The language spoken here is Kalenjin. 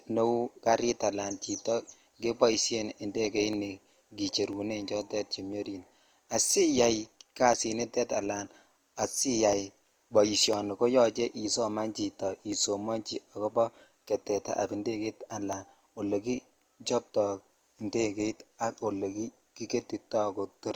neu garitalan chito keboisien indegeni kicherunen chemi orit kiyo kasiniton ala asiyai boishoni koyoche isoman chito isomonyi akobo getet ab indeget ala olekichoptoi indeget ak ole kigetitoi kotor